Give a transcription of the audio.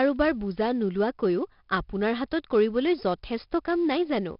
কাৰোবাৰ বোজা নোলোৱাকৈয়ো আপোনাৰ হাতত কৰিবলৈ যথেষ্ট কাম নাই জানো